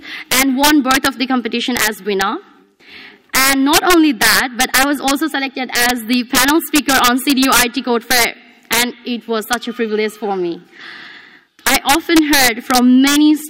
and won both of the competition as winner. And not only that, but I was also selected as the panel speaker on CDU IT Code Fair, and it was such a privilege for me. I often heard from many